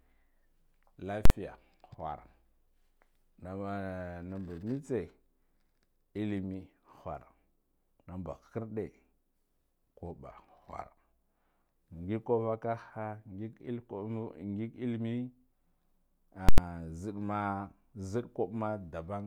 lafiya khura numba numba mitse illime khura, nimba khakarde kubba khura ngig kubba vakahu ngig ilimi ngig illime ah zedduma nzidd kubba ma daban